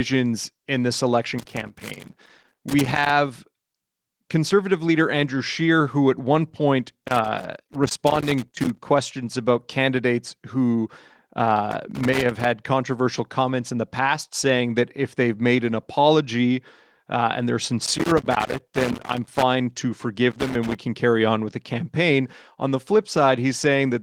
divisions in this election campaign. We have Conservative leader Andrew Scheer, who at one point, uh, responding to questions about candidates who uh, may have had controversial comments in the past, saying that if they've made an apology uh, and they're sincere about it, then I'm fine to forgive them and we can carry on with the campaign. On the flip side, he's saying that